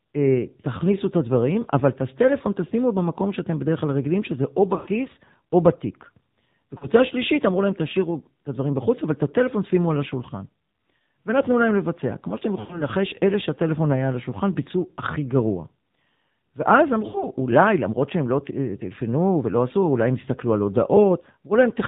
אה, תכניסו את הדברים, אבל את הטלפון תשימו במקום שאתם בדרך כלל רגילים, שזה או בכיס או בתיק. וקבוצה שלישית אמרו להם, תשאירו את הדברים בחוץ, אבל את הטלפון שימו על השולחן. ונתנו להם לבצע. כמו שאתם יכולים לנחש, אלה שהטלפון היה על השולחן ביצעו הכי גרוע. ואז אמרו, אולי, למרות שהם לא טלפנו ולא עשו, אולי הם הסתכלו על הודעות, אמרו להם,